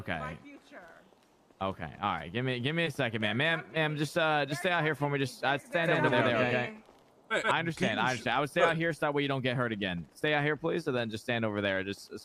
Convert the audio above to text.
Okay. My future. Okay. All right. Give me give me a second, man. Ma'am, ma'am, just uh just stay out here for me. Just I uh, stand over there, okay? I understand. I understand. I would stay out here so that way you don't get hurt again. Stay out here, please, and then just stand over there. Just so